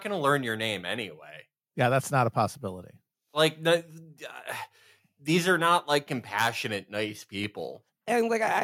going to learn your name anyway. Yeah, that's not a possibility. Like uh, these are not like compassionate, nice people. And like I,